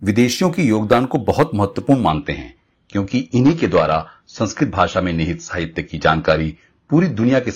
विदेशियों के योगदान को बहुत महत्वपूर्ण मानते हैं क्योंकि इन्हीं के द्वारा संस्कृत भाषा में निहित साहित्य की जानकारी पूरी दुनिया के